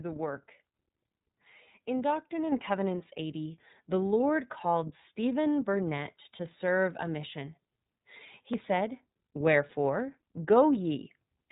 the work. In Doctrine and Covenants 80, the Lord called Stephen Burnett to serve a mission. He said, Wherefore, go ye